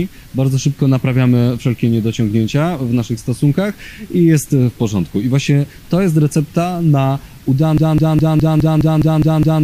Bardzo szybko naprawiamy wszelkie niedociągnięcia w naszych stosunkach i jest w porządku. I właśnie to jest recepta na udany przyjacielski,